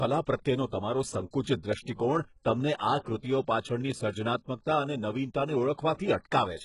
કલા પ્રત્યેનો તમારો સંકુચિત દૃષ્ટિકોણ તમને આ કૃતિઓ પાછળની સર્જનાત્મકતા અને નવીનતાને ઓળખવાથી અટકાવે